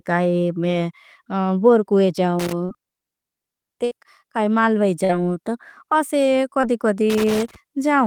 कहीं मैं गोर। ओय जाओ ती खंये ने जाओ तो अमस्ते कदी कधी जाओ।